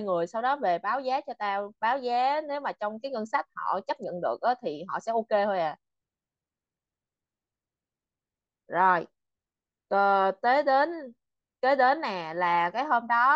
người sau đó về báo giá cho tao báo giá nếu mà trong cái ngân sách họ chấp nhận được á, thì họ sẽ ok thôi à rồi ờ, tới đến kế đến nè là cái hôm đó